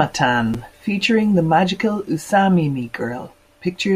Tama-tan" featuring the "Magical Usamimi Girl" pictures